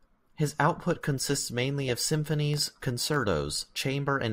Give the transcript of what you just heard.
His output consists mainly of symphonies, concertos, chamber and